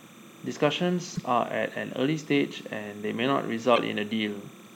discussions are at an early stage and they may not result in a deal